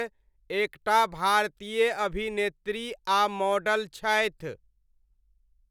एक टा भारतीय अभिनेत्री आ मॉडल छथि।